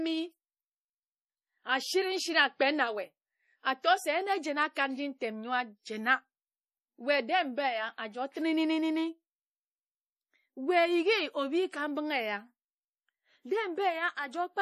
asiri nsiri akpe na wae ator se yin ejen akard nji ntem nyor ajena wae de mba eya de ajor e tini ni ni ni ni ni wae yigi obi ka mbinghe eya de mba eya ajore